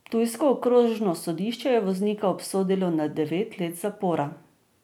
Ptujsko okrožno sodišče je voznika obsodilo na devet let zapora.